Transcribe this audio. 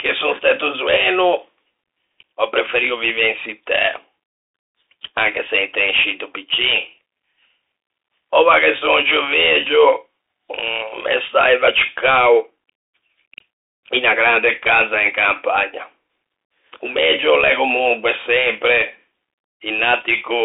son stæto zoeno ò preferio vive in çittæ, anche se int'un scito piccin, oua che son ciù vegio me saiva ciù cao unna grande casa in campagna; o megio o l'é comonque sempre un attico